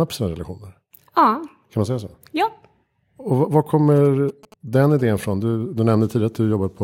på sina relationer. Ja. Kan man säga så? Ja. Och var kommer den idén från? Du, du nämnde tidigare att du jobbar på